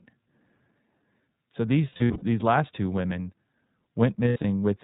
So these two, these last two women went missing